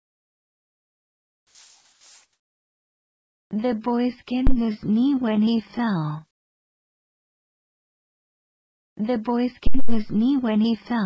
The boy skinned his knee when he fell. The boy skinned his knee when he